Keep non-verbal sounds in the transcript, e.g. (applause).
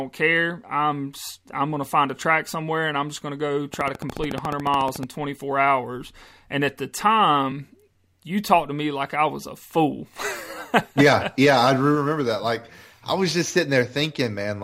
don't care. I'm I'm gonna find a track somewhere, and I'm just gonna go try to complete 100 miles in 24 hours. And at the time, you talked to me like I was a fool. (laughs) yeah, yeah, I remember that. Like I was just sitting there thinking, man,